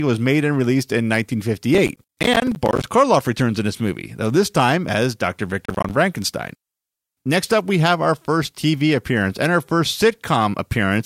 was made and released in 1958, and Boris Karloff returns in this movie, though this time as Dr. Victor von Frankenstein. Next up, we have our first TV appearance and our first sitcom appearance